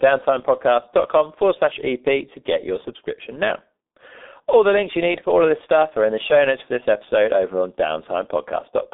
downtimepodcast.com forward slash EP to get your subscription now. All the links you need for all of this stuff are in the show notes for this episode over on downtimepodcast.com.